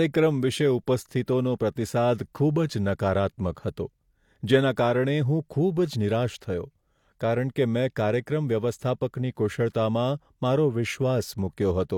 કાર્યક્રમ વિશે ઉપસ્થિતોનો પ્રતિસાદ ખૂબ જ નકારાત્મક હતો, જેના કારણે હું ખૂબ જ નિરાશ થયો કારણ કે મેં કાર્યક્રમ વ્યવસ્થાપકની કુશળતામાં મારો વિશ્વાસ મૂક્યો હતો.